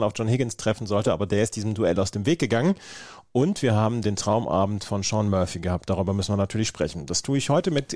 auf John Higgins treffen sollte, aber der ist diesem Duell aus dem Weg gegangen. Und wir haben den Traumabend von Sean Murphy gehabt. Darüber müssen wir natürlich sprechen. Das tue ich heute mit